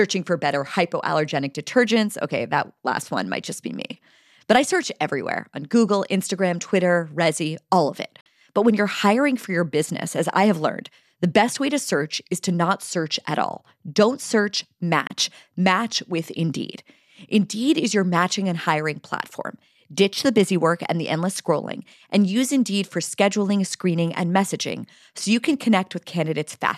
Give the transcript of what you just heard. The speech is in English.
searching for better hypoallergenic detergents. Okay, that last one might just be me. But I search everywhere on Google, Instagram, Twitter, Resy, all of it. But when you're hiring for your business, as I have learned, the best way to search is to not search at all. Don't search, match. Match with Indeed. Indeed is your matching and hiring platform. Ditch the busy work and the endless scrolling, and use Indeed for scheduling, screening, and messaging so you can connect with candidates